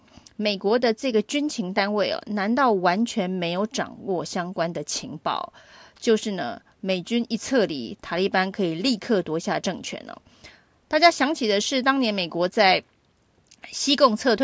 美国的这个军情单位哦，难道完全没有掌握相关的情报？就是呢，美军一撤离，塔利班可以立刻夺下政权哦。大家想起的是当年美国在西贡撤